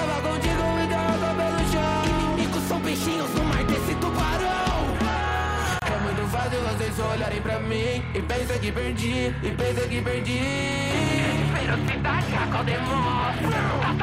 E pensa que perdi, e pensa que perdi Velocidade, a qual demonstra